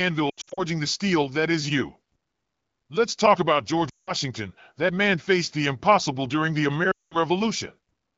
anvils forging the steel that is you. Let's talk about George Washington. That man faced the impossible during the American Revolution.